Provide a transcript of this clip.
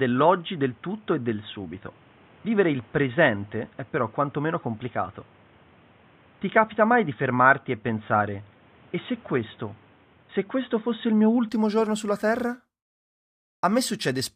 dell'oggi, del tutto e del subito. Vivere il presente è però quantomeno complicato. Ti capita mai di fermarti e pensare, e se questo, se questo fosse il mio ultimo giorno sulla Terra? A me succede